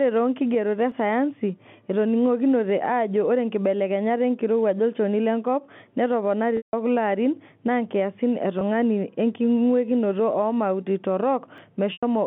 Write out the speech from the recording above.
toonkigerot esayansi, etoning'okinote ajo ore nkibelekenyat enkirowuaj olchoni lenkop netoponari tekuloarin naa nkiasin e tung'ani enking'wekinoto oo mauti torok meshomo